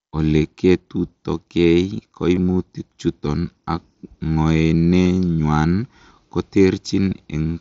Oleketutokei koimutichuton ak ng'oenenywan ko terchin en